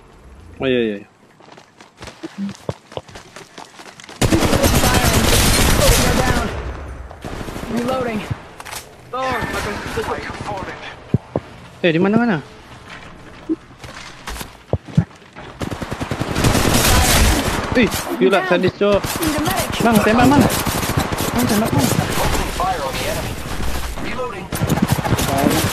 Oh iya iya. iya. Reloading. Eh di mana mana? Ih, gila sadis cok. Bang, tembak bang. Bang, tembak bang.